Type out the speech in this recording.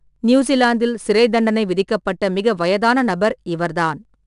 நியூசிலாந்தில் சிறைத்தண்டனை விதிக்கப்பட்ட மிக வயதான நபர் இவர்தான்.